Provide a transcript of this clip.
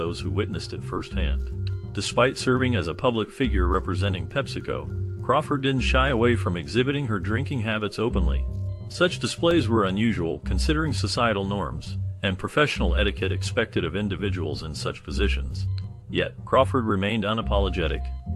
those who witnessed it firsthand. Despite serving as a public figure representing PepsiCo, Crawford didn't shy away from exhibiting her drinking habits openly. Such displays were unusual considering societal norms, and professional etiquette expected of individuals in such positions. Yet, Crawford remained unapologetic,